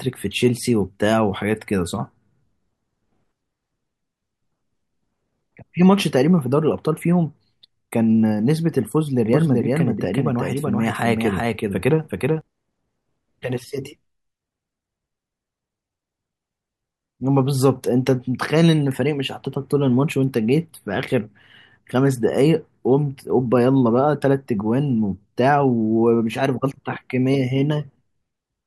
هاتريك في تشيلسي وبتاع وحاجات كده صح؟ كان في ماتش تقريبا في دوري الأبطال فيهم كان آه، نسبة الفوز لريال مدريد كانت تقريبا 1% حاجة كده فاكرها؟ كان السيتي هما بالظبط انت متخيل ان الفريق مش حاططك طول الماتش وانت جيت في اخر خمس دقايق قمت اوبا يلا بقى تلات اجوان وبتاع ومش عارف غلطة تحكيمية هنا